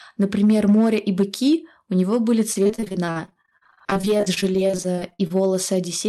Например, море и быки у него были цвета вина. Овец, железо и волосы Одиссея